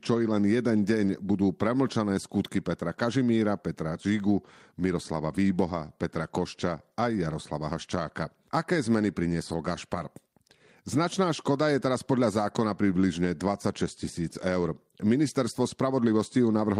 čo i len jeden deň, budú premlčané skutky Petra Kažimíra, Petra Žigu, Miroslava Výboha, Petra Košča a Jaroslava Haščáka. Aké zmeny priniesol Gašpar? Značná škoda je teraz podľa zákona približne 26 tisíc eur. Ministerstvo spravodlivosti ju navrhlo